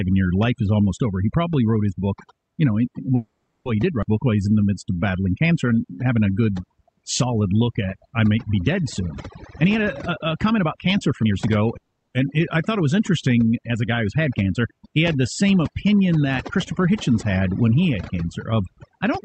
and your life is almost over. He probably wrote his book, you know, well, he did write book while he's in the midst of battling cancer and having a good, solid look at I may be dead soon. And he had a, a comment about cancer from years ago, and it, I thought it was interesting as a guy who's had cancer. He had the same opinion that Christopher Hitchens had when he had cancer of I don't